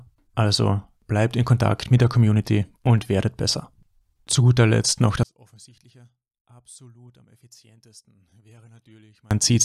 also bleibt in Kontakt mit der Community und werdet besser. Zu guter Letzt noch das Offensichtliche. Absolut am effizientesten wäre natürlich, man zieht